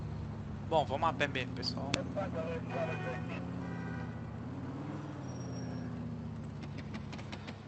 Bom, vamos a pé mesmo, pessoal.